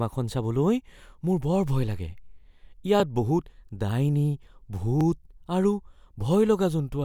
চিনেমাখন চাবলৈ মোৰ বৰ ভয় লাগে। ইয়াত বহুত ডাইনী, ভূত আৰু ভয়লগা জন্তু